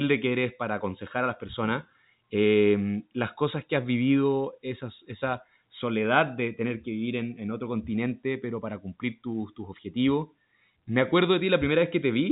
que eres para aconsejar a las personas, em, las cosas que has vivido, esas, esa soledad de tener que vivir en, otro continente, pero para cumplir tus, objetivos. Me acuerdo de ti la primera vez que te vi,